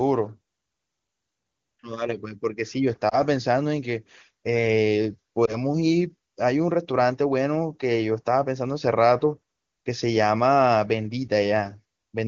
seguro. No, Dale, pues, porque sí, yo estaba pensando en que eh, podemos ir, hay un restaurante bueno que yo estaba pensando hace rato que se llama Bendita ya,